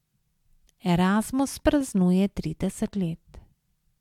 Erasmus praznuje trideset let.